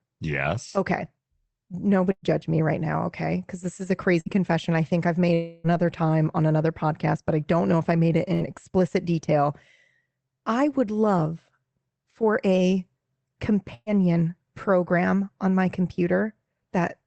Yes. Okay. Nobody judge me right now, okay? Because this is a crazy confession. I think I've made other time on another podcast, but I don't know if I made it in explicit detail. I would love for a companion program on my computer that